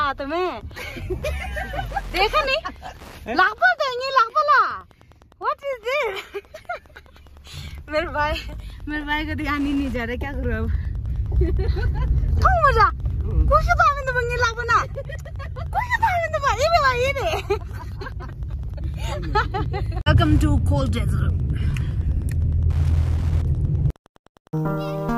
हाथ में देखा नहीं लापा देंगे लापला व्हाट इज दिस मेरे भाई मेरे भाई का ध्यान ही नहीं जा रहा क्या करूँ अब तुम मजा कुछ तो आमिन तो बंगे लापना कुछ तो आमिन तो भाई भी भाई ये वेलकम टू कोल्ड डेजर्ट